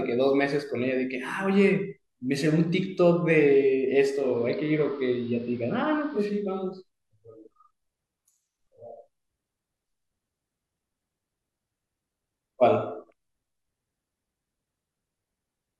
que dos meses con ella, de que, ah, oye, me sé un TikTok de esto, hay que ir o que ya te digan, ah, no, pues sí, vamos. ¿Cuál?